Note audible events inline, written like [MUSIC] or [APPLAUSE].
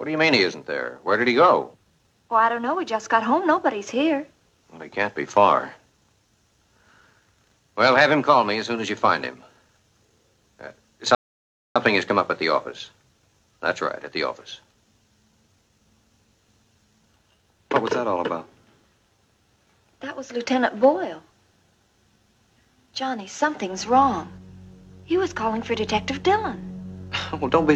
What do you mean he isn't there? Where did he go? Well, I don't know. We just got home. Nobody's here. Well, he can't be far. Well, have him call me as soon as you find him. Uh, something has come up at the office. That's right, at the office. What was that all about? That was Lieutenant Boyle. Johnny, something's wrong. He was calling for Detective Dillon. [LAUGHS] well, don't be